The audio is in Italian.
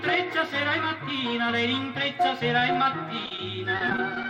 rintreccia sera e mattina, le rintreccia sera e mattina,